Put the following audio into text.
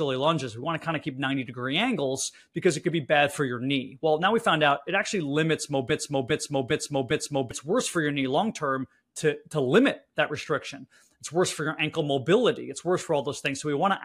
lunges, we want to kind of keep 90 degree angles because it could be bad for your knee. Well, now we found out it actually limits mobility it's worse for your knee long term to, to limit that restriction. It's worse for your ankle mobility. It's worse for all those things. So we want to